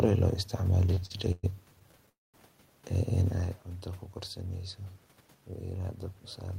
loo isticmaalijirey in ay cunto ku karsaneeyso, oo eelaha dabka usaaranay